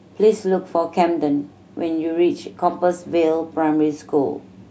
please look for Kamden when you reach Compassvale Primary School